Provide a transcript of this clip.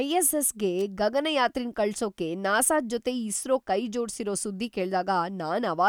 ಐ.ಎಸ್.ಎಸ್.ಗೆ ಗಗನಯಾತ್ರಿನ್ ಕಳ್ಸೋಕೆ ನಾಸಾದ್ ಜೊತೆ ಇಸ್ರೋ ಕೈ ಜೋಡ್ಸಿರೋ ಸುದ್ದಿ ಕೇಳ್ದಾಗ ನಾನ್‌